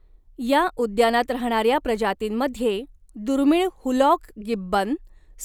या उद्यानात राहणाऱ्या प्रजातींमध्ये दुर्मिळ हुलॉक गिब्बन,